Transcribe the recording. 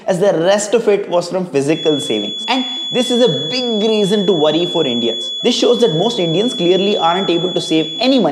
as the rest of it was from physical savings. And this is a big reason to worry for Indians. This shows that most Indians clearly aren't able to save any